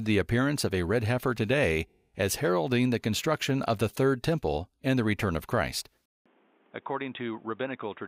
the appearance of a red heifer today as heralding the construction of the third temple and the return of Christ. According to rabbinical